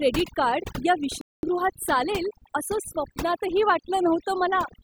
Credit card या विश्रामगृहात चालेल असं स्वप्नातही वाटलं नव्हतं मला!